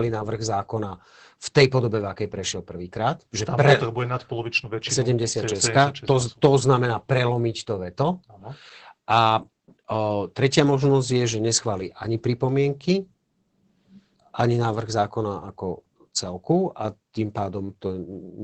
návrh zákona v tej podobe, v akej prešiel prvýkrát. Že Tam pre... potrebuje nadpolovičnú väčšinu. 76. 76. To, to znamená prelomiť to veto. Ano. A o, tretia možnosť je, že neschváli ani pripomienky, ani návrh zákona ako celku a tým pádom to